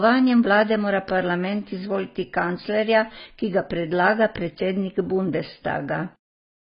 oblikovanjem vlade mora parlament izvoliti kanclerja, ki ga predlaga predsednik bundestaga.